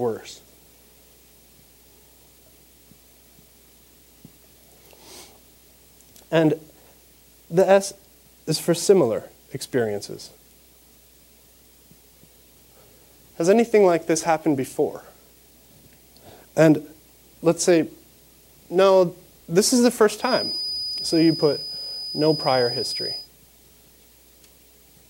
worse. And the S is for similar experiences. Has anything like this happened before? And let's say, no, this is the first time. So you put no prior history.